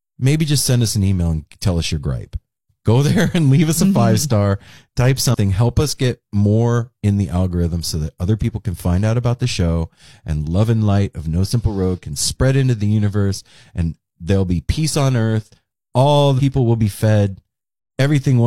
maybe just send us an email and tell us your gripe. Go there and leave us a five mm-hmm. star, type something, help us get more in the algorithm so that other people can find out about the show and love and light of No Simple Road can spread into the universe and there'll be peace on earth. All people will be fed. Everything